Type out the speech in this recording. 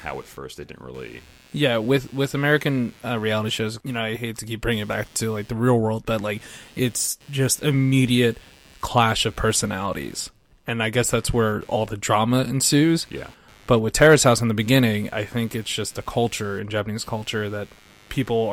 how at first it didn't really. Yeah, with with American uh, reality shows, you know, I hate to keep bringing it back to like the real world, but like it's just immediate clash of personalities, and I guess that's where all the drama ensues. Yeah. But with Terrace House in the beginning, I think it's just a culture in Japanese culture that people are